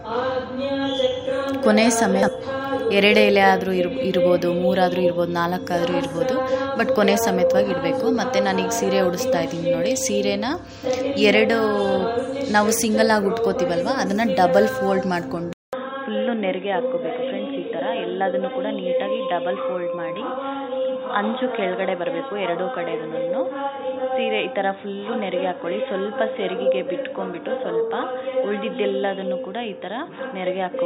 ಕೊನೆ ಸಮಯ ಎರಡು ಎಲೆ ಆದರೂ ಇರ್ ಇರ್ಬೋದು ಮೂರಾದರೂ ಇರ್ಬೋದು ನಾಲ್ಕಾದರೂ ಇರ್ಬೋದು ಬಟ್ ಕೊನೆ ಸಮೇತವಾಗಿ ಇಡಬೇಕು ಮತ್ತು ನಾನೀಗ ಸೀರೆ ಉಡಿಸ್ತಾ ಇದ್ದೀನಿ ನೋಡಿ ಸೀರೆನ ಎರಡು ನಾವು ಸಿಂಗಲ್ ಆಗಿ ಉಟ್ಕೋತೀವಲ್ವ ಅದನ್ನು ಡಬಲ್ ಫೋಲ್ಡ್ ಮಾಡಿಕೊಂಡು ಫುಲ್ಲು ನೆರಿಗೆ ಹಾಕ್ಕೋಬೇಕು ಫ್ರೆಂಡ್ಸ್ ಈ ಥರ ಎಲ್ಲದನ್ನು ಕೂಡ ನೀಟಾಗಿ ಡಬಲ್ ಫೋಲ್ಡ್ ಮಾಡಿ ಅಂಚು ಕೆಳಗಡೆ ಬರಬೇಕು ಎರಡೂ ಕಡೆದೂ ಸೀರೆ ಈ ಥರ ಫುಲ್ಲು ನೆರಿಗೆ ಹಾಕ್ಕೊಳ್ಳಿ ಸ್ವಲ್ಪ ಸೆರಿಗೆಗೆ ಬಿಟ್ಕೊಂಡ್ಬಿಟ್ಟು ಸ್ವಲ್ಪ ಉಳಿದಿದ್ದೆಲ್ಲದನ್ನು ಕೂಡ ಈ ಥರ ನೆರಿಗೆ